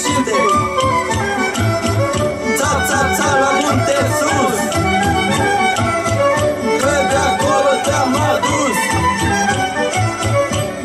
plășite Ța, ța, ța la munte sus Că de acolo te-am adus